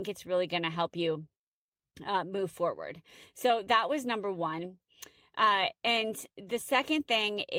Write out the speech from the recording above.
it's really going to help you uh, move forward. So that was number one. Uh, and the second thing